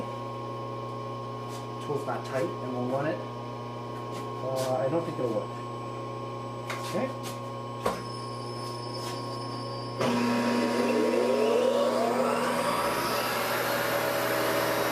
Tool's not tight, and we'll run it. Uh, I don't think it'll work. Okay.